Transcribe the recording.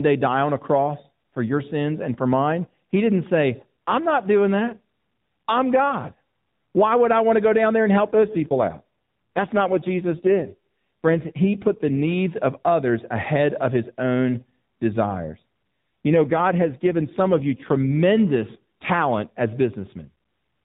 day die on a cross for your sins and for mine. He didn't say, I'm not doing that. I'm God. Why would I want to go down there and help those people out? That's not what Jesus did. Friends, he put the needs of others ahead of his own desires. You know, God has given some of you tremendous talent as businessmen.